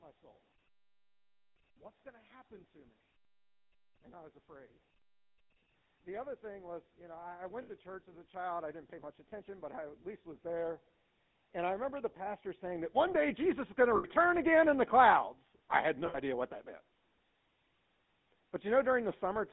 my soul. What's going to happen to me? And I was afraid. The other thing was, you know, I went church as a child. I didn't pay much attention, but I at least was there. And I remember the pastor saying that one day Jesus is going to return again in the clouds. I had no idea what that meant. But you know, during the summertime,